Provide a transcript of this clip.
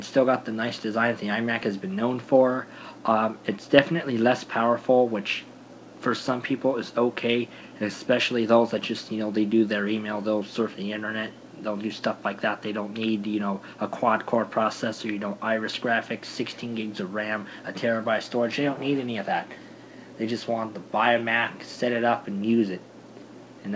it's still got the nice design that the iMac has been known for um, it's definitely less powerful which for some people is okay, especially those that just, you know, they do their email, they'll surf the internet, they'll do stuff like that. They don't need, you know, a quad core processor, you know, Iris graphics, 16 gigs of RAM, a terabyte storage. They don't need any of that. They just want to buy a Mac, set it up, and use it. And